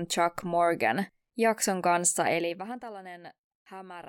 Chuck Morgan jakson kanssa, eli vähän tällainen hämärä